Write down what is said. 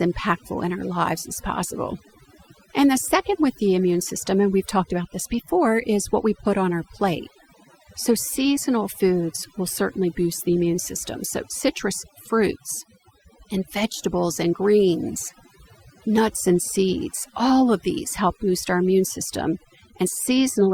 impactful in our lives as possible. And the second with the immune system, and we've talked about this before, is what we put on our plate. So seasonal foods will certainly boost the immune system. So citrus fruits and vegetables and greens, nuts and seeds, all of these help boost our immune system and seasonally